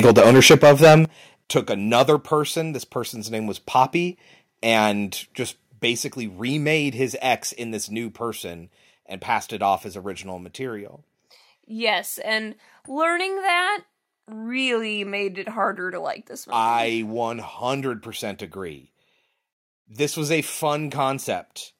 the ownership of them. Took another person. This person's name was Poppy, and just basically remade his ex in this new person and passed it off as original material. Yes, and learning that really made it harder to like this one I 100% agree. This was a fun concept